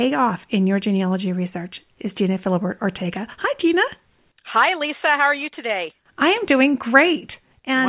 off in your genealogy research is Gena Philibert Ortega. Hi, Gena. Hi, Lisa. How are you today? I am doing great. And